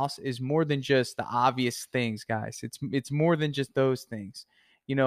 is more than just the obvious things, guys. It's it's more than just those things. You know,